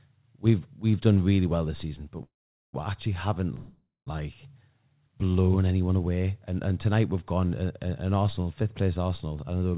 we've we've done really well this season, but we actually haven't like blown anyone away. And and tonight we've gone uh, uh, an Arsenal fifth place Arsenal. I know they were